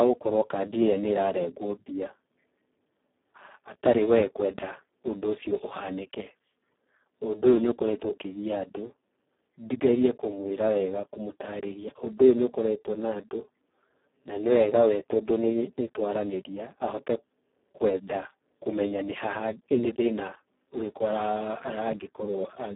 gũkorwo kandi ĩrĩa nĩ ta rengwo mbia hatarĩ we kwenda ũndũ ũcio ũhanĩke, ũndũ ũyũ nĩ ũkoretwo ũkĩgia andũ, ngerie kũmwĩra wega, kũmũtarĩria ũndũ ũyũ nĩ ũkoretwo na andũ na nĩ wega we tondũ nĩ twaranaria ahote kwenda kũmenya nĩha na nĩ thĩna ũrĩkũ angĩkorwo